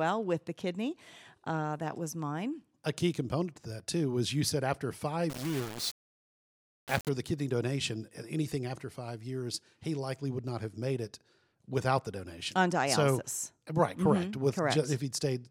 well with the kidney. Uh, that was mine. A key component to that too was you said after five years after the kidney donation, anything after five years, he likely would not have made it without the donation on dialysis. So, right, correct. Mm-hmm, with correct. Just, if he'd stayed